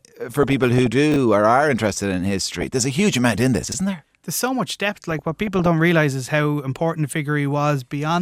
for people who do or are interested in history, there's a huge amount in this, isn't there? There's so much depth. Like what people don't realize is how important a figure he was beyond